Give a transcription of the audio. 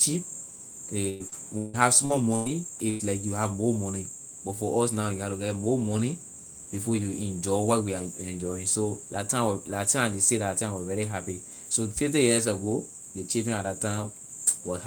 cheap ley when you have small money is like you have more money but for us na you gatto get more money before you can enjoy what we are enjoying so la time was la time I can say la time was really happy so fifty years ago ley children at that time was